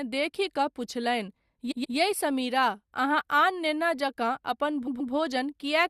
देखि कऽ पुछलनि, यै समीरा, अहाँ आन नेना जकाँ अपन भोजन किएक